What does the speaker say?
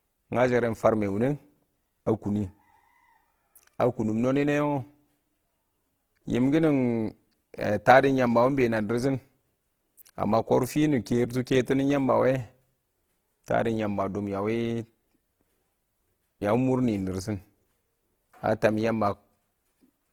ngasharen fame wine a kunni a kunnum nonɪ nɛ wo yimkin tadon yamba wo ingbeen na dir shɪn amma ksrfin nɪ kertu ketsn yamba wɛ tadsn yamba wo a dɔm nɪn dirshin a tam yamba